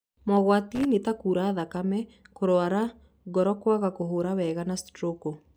Mogwati nĩ ta kura thakame, kũrwara, ngoro kwaga kũhũra wega na stroko.